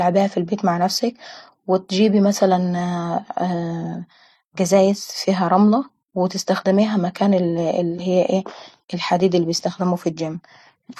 وتلعبيها ف البيت مع نفسك وتجيبي مثلا قزايز فيها رملة وتستخدميها بكان اللي هي ايه الحديد اللي بيستخدموه ف الجيم.